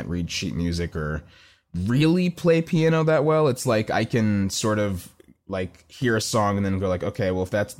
read sheet music or really play piano that well. It's like I can sort of like hear a song and then go like okay well if that's